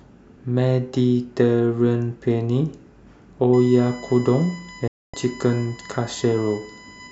Penne Oyakodon Chicken Casserole